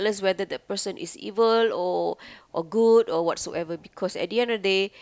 whether that person is evil or good or what so ever because at the end of the day